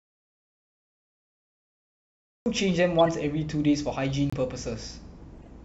change them once every two days for hygiene purposes